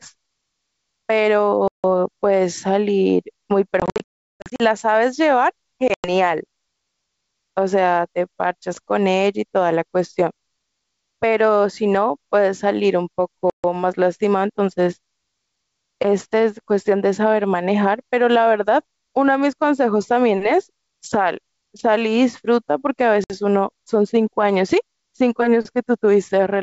pero puedes salir muy perjudicado. O sea, si la sabes llevar, genial. O sea, te parchas con ella y toda la cuestión. Pero si no, puedes salir un poco más lastimado. Entonces, Este es cuestión de saber manejar, pero la verdad, uno de mis consejos también es sal, sal y disfruta porque a veces uno son cinco años, ¿sí? Cinco años que tú tuviste